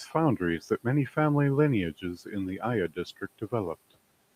foundries that many family lineages in the Aia district developed.